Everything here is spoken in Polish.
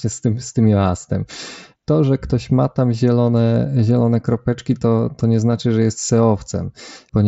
z tym, z tym joastem to, że ktoś ma tam zielone, zielone kropeczki, to, to nie znaczy, że jest seowcem,